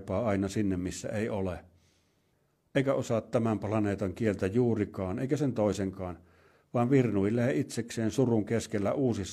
kaipaa aina sinne, missä ei ole. Eikä osaa tämän planeetan kieltä juurikaan, eikä sen toisenkaan, vaan virnuilee itsekseen surun keskellä uusissa